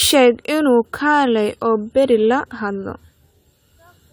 sheeg inuu kaalay oo berri la hadlo